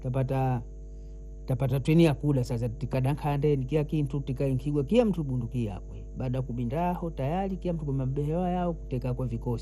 tapata tapata treni ya kuda sasa tikada kandeni kiya kintu tikaenkigo kiya bunduki yakwe baada ya kubinda hao tayari kila mtu kwenye mabehewa yao tekaa kwa vikosi,